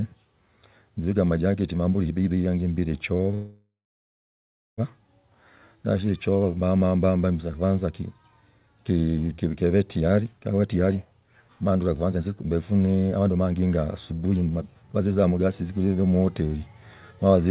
abandu be mihitizo nbandu balogoli ne abandu bamala kusamura na abandu ba mihenzo. Kuzi ke mbukaa asubuhi kendachia kutanga mbanza namba engo sichira zaangora simbaye mb mumirimi nimbao engo eyo nimbuka asubuhi mbaaza kwanza nzie